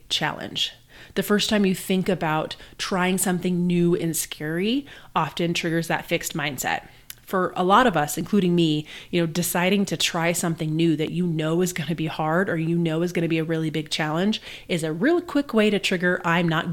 challenge. The first time you think about trying something new and scary often triggers that fixed mindset. For a lot of us, including me, you know, deciding to try something new that you know is going to be hard or you know is going to be a really big challenge is a real quick way to trigger I'm not